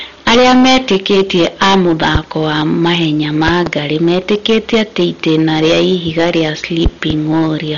Arĩa metĩkĩtie amũthaako wa mahenya ma ngari metĩkĩtie atĩ itĩna rĩa ihiga rĩa Sleeping Warrior